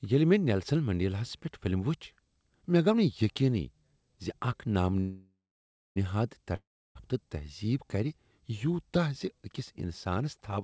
ییٚلہ مےٚ نیلسن منڈیلاہس پیٹھ فلم وٕچھ، مےٚ گوو نہٕ یقینٕی زِ اکھ نام نہاد یافتہٕ تہذیب کَرِ یوٗتاہ ز أکِس انسانس تھاون